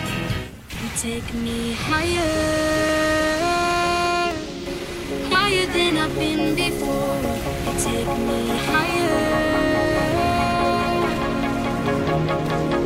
Take me higher, higher than I've been before. Take me higher.